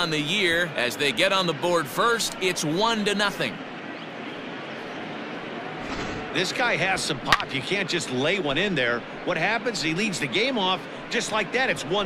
on the year. As they get on the board first, it's one to nothing. This guy has some pop. You can't just lay one in there. What happens? He leads the game off just like that. It's one